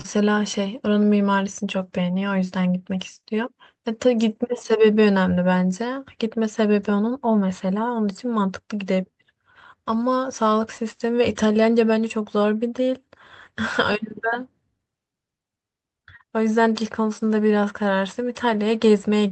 mesela şey oranın mimarisini çok beğeniyor o yüzden gitmek istiyor. E, tabii gitme sebebi önemli bence. Gitme sebebi onun o mesela onun için mantıklı gidebilir. Ama sağlık sistemi ve İtalyanca bence çok zor bir dil. O yüzden, o yüzden dil konusunda biraz kararsızım. İtalya'ya gezmeye